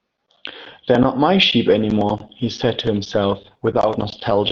"They're not my sheep anymore," he said to himself, without nostalgia.